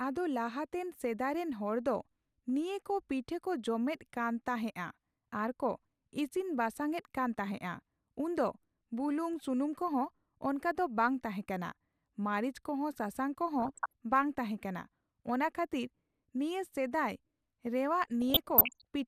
ᱟᱫᱚ ᱞᱟᱦᱟᱛᱮᱱ ᱥᱮᱫᱟᱭᱨᱮᱱ ᱦᱚᱲ ᱫᱚ ᱱᱤᱭᱟᱹᱠᱚ ᱯᱤᱴᱷᱟᱹᱠᱚ ᱡᱚᱢᱮᱫ ᱠᱟᱱᱛᱟᱦᱮᱸᱫᱼᱟ ᱟᱨ ᱠᱚ ᱤᱥᱤᱱ ᱵᱟᱥᱟᱝ ᱮᱫ ᱠᱟᱱ ᱛᱟᱦᱮᱫᱼᱟ ᱩᱱ ᱫᱚ ᱵᱩᱞᱩᱝ ᱥᱩᱱᱩᱢ ᱠᱚᱸᱦᱚ ᱚᱱᱠᱟ ᱫᱚ ᱵᱟᱝ ᱛᱟᱦᱮᱸ ᱠᱟᱱᱟ ᱾ ᱢᱟᱹᱨᱤᱪ ᱠᱚᱦᱚᱸ ᱥᱟᱥᱟᱝ ᱠᱚᱦᱚᱸ ᱵᱟᱝ ᱛᱟᱦᱮᱸ ᱠᱟᱱᱟ ᱾ ᱚᱱᱟ ᱠᱷᱟᱹᱛᱤᱨ ᱱᱤᱭᱟᱹ ᱥᱮᱫᱟᱭ ᱨᱮᱮᱟᱜ ᱱᱤᱭᱟᱹ ᱠᱚ ᱯᱤᱴᱷᱟᱹ